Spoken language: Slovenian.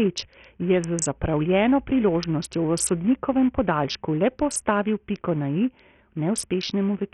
Fajić je z zapravljeno priložnostjo v sodnikovem podaljšku le postavil piko na i neuspešnemu